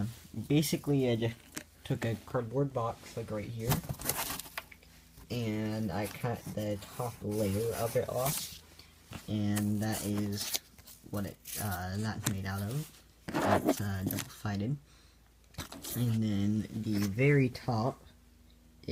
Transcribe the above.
basically I just took a cardboard box like right here, and I cut the top layer of it off, and that is what it uh, that's made out of. It's double sided. And then the very top,